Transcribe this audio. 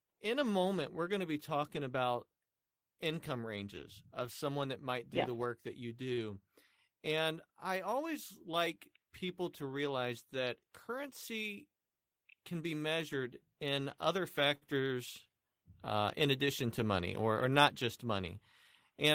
in a moment we're going to be talking about income ranges of someone that might do yeah. the work that you do and i always like people to realize that currency can be measured in other factors uh, in addition to money or, or not just money. And